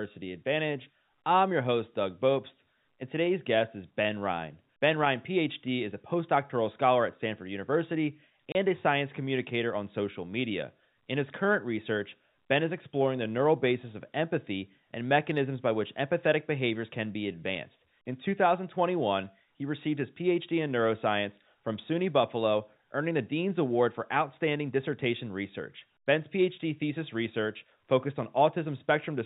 Adversity Advantage. I'm your host, Doug Bopst, and today's guest is Ben Rein. Ben Rein, PhD, is a postdoctoral scholar at Stanford University and a science communicator on social media. In his current research, Ben is exploring the neural basis of empathy and mechanisms by which empathetic behaviors can be advanced. In 2021, he received his PhD in neuroscience from SUNY Buffalo, earning the Dean's Award for Outstanding Dissertation Research. Ben's PhD thesis research focused on autism spectrum